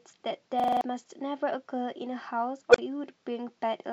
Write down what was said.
that death must never occur in a house or it would bring bad luck